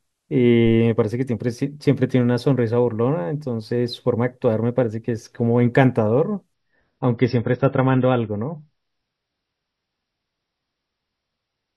Y me parece que siempre, si- siempre tiene una sonrisa burlona, entonces su forma de actuar me parece que es como encantador, aunque siempre está tramando algo, ¿no?